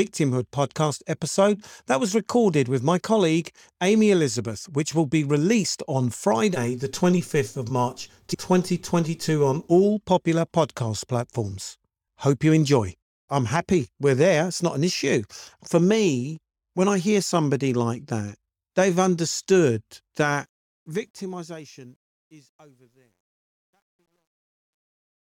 Victimhood podcast episode that was recorded with my colleague Amy Elizabeth, which will be released on Friday, the 25th of March, 2022, on all popular podcast platforms. Hope you enjoy. I'm happy we're there, it's not an issue. For me, when I hear somebody like that, they've understood that victimization is over there that belongs to somebody else.